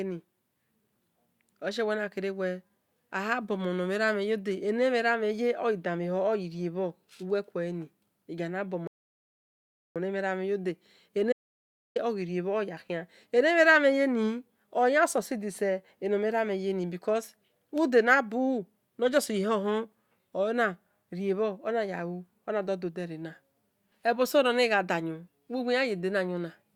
egheni